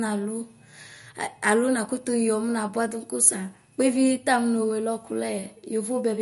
mnalu alo nakutuyɔ mnabuadu nu kusa. Kpevie ta amnoo welɔku laɛ, yovobɛ bi